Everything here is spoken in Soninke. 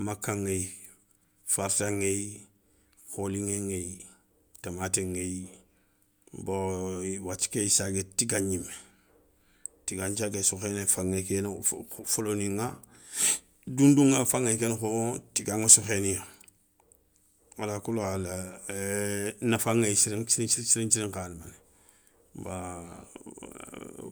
Maka ŋéyi farta ŋéyi kho liŋé ŋéyi, tamaté ŋéyi bon i wathia ké i sagué tiga gnimé, tiga nthiagué sokhéné faŋé ké foloniŋa doundou ŋa faŋé ké nokhoŋa tiga ŋa sokhéniya, alakoulihali ééé nafa ŋéyi siri nthiri nkhamé né, bon